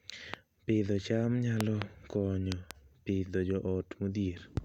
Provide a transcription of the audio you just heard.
Pidho cham nyalo konyo Pidhoo joot modhier